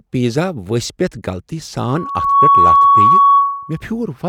pizza ؤسۍ پیتھ غلطی سان اتھ پیٹھ لتھ پیٚیہ مےٚ پھیوٗر